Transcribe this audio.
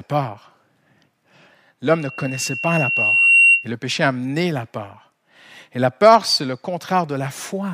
peur. L'homme ne connaissait pas la peur. Et le péché a amené la peur. Et la peur, c'est le contraire de la foi.